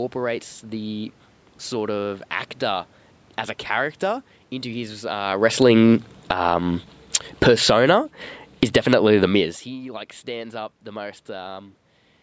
incorporates the sort of actor as a character into his uh, wrestling um, persona is definitely the Miz. He like stands up the most. Um,